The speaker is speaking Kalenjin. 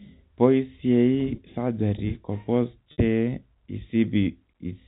poisyei surgery kopos che